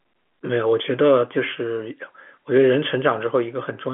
没有，我觉得就是，我觉得人成长之后一个很重要